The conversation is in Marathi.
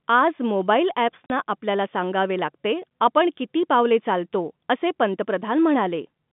आज मोबाइल ॲप्सना आपल्याला सांगावे लागते, आपण किती पावले चालतो, असे पंतप्रधान म्हणाले.